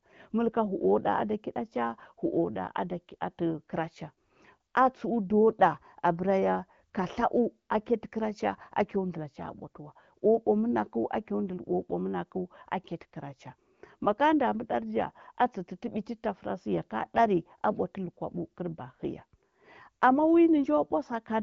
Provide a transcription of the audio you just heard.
məlja hu’o ɗa aɗa kida cha, hu’o da ada ati kəra cha. Atsəu do da abəra ya kar tla’u akyati kəra cha a kyo ndəla oha a bwatə wa o bwa mənakəu a kyo ndəl o ɗa mənakzu aki ti kəra cha. Maka nɗa mbədar ga, a tsətə tə biti tafərasəu ya ka ɗari a bwati ləkwabu kər ɓa’a həya ama wi nə njo bwa sakanəna